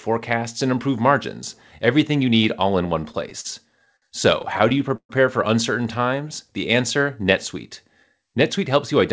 forecasts, and improve margins. Everything you need all in one place. So, how do you prepare for uncertain times? The answer NetSuite. NetSuite helps you